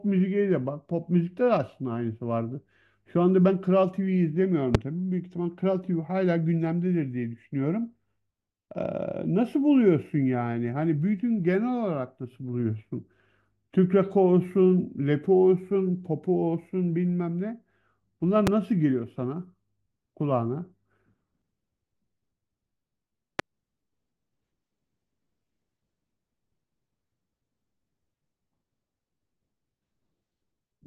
müziğe de bak pop müzikte de aslında aynısı vardı. Şu anda ben Kral TV'yi izlemiyorum tabii. Büyük ihtimal Kral TV hala gündemdedir diye düşünüyorum. Ee, nasıl buluyorsun yani? Hani bütün genel olarak nasıl buluyorsun? Türk rakı olsun, lepo olsun, popo olsun bilmem ne. Bunlar nasıl geliyor sana, kulağına?